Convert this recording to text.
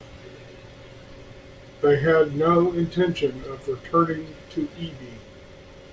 They had no intention of returning to Evie.